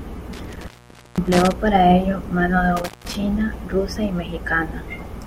para ello, mano de china, rusa y mexicana.